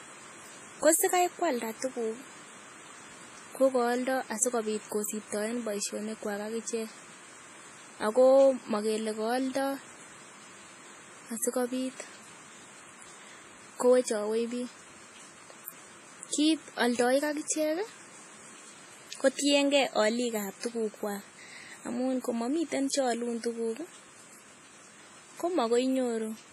ko sikai koalda tuguk ko kaoldo asikobit kosibtoen boisionikwak ak ichek ago mogele kooldo asikobit kowechowech biik. Oldoik ak ichek kotienge olik ab tugukwak, amun ngo mami che alun tuguk komagoi inyoru